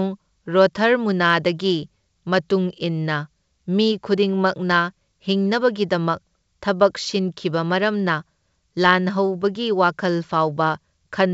ꯔꯣꯊꯔꯃꯨꯅꯗꯒꯤ ꯃꯇꯨꯡ ꯏꯟꯅ, ꯃꯤ ꯈꯨꯗꯤꯡꯃꯛꯅ ꯍꯤꯡꯅꯕꯒꯤꯗꯃꯛ ꯊꯕꯛ ꯁꯤꯟꯈꯤꯕ ꯃꯔꯝꯅ ꯂꯥꯟꯍꯧꯕꯒꯤ ꯋꯥꯈꯜ ꯐꯥꯎꯕ